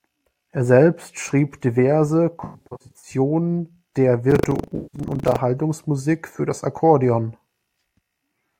Er selbst schrieb diverse Komposition der virtuosen Unterhaltungsmusik für das Akkordeon.